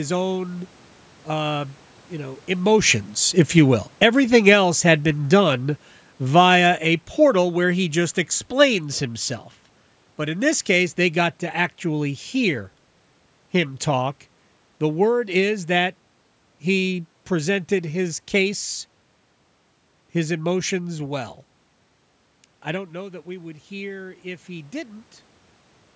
his own, uh, you know, emotions, if you will. Everything else had been done via a portal where he just explains himself. But in this case, they got to actually hear him talk. The word is that he presented his case, his emotions well. I don't know that we would hear if he didn't,